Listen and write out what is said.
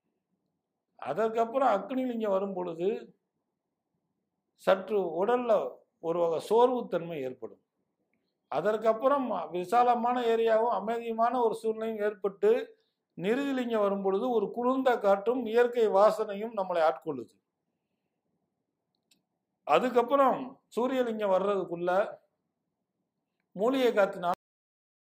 அதற்கப்புறம் அக்னிலிங்கம் வரும் பொழுது சற்று உடலில் ஒரு வகை சோர்வுத்தன்மை ஏற்படும் அதற்கப்புறம் விசாலமான ஏரியாவும் அமைதியுமான ஒரு சூழ்நிலையும் ஏற்பட்டு நிறுதிலிங்கம் வரும்பொழுது ஒரு குளிர்ந்த காற்றும் இயற்கை வாசனையும் நம்மளை ஆட்கொள்ளுது அதுக்கப்புறம் சூரியலிங்கம் வர்றதுக்குள்ள மூலிகை காத்தினால